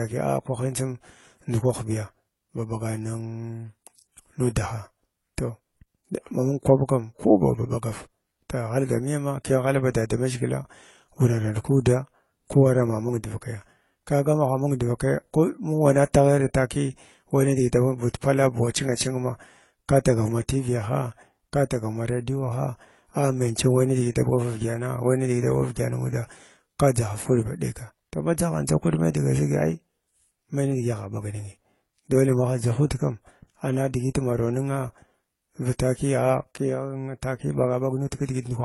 takiya ah kwahin tsim ndukwah biya haɓagana nunn nudaha toh ma mung kwaɓ kam ku bau ɓa bəgav ta ghalga miyama kiyam ghala ba dada uaʒghgila wurarant kuudaa ku ma warg nung dvakays ka ga magha mung dvakai ko mung wana tagada takiya wai nidigit da bud pala, buwa a chinga ching mah ka tagar ma tiviyaha ka tagar ma rediyowaha a meng tsa wai nidigi da ɓagav ivdyəna wai ni digi da ɓagav ivdyəna anuda ka dʒahar nud ba ɗeka toh ma dʒaghant dʒag kud mai nidiya zihi ai mai nidigi agha ɓaga ninghyi dole magh dʒhud kam ana digit marau ningha bava takiy ah kiya takiy ɓaga ɓag nud kidigit ndukwaha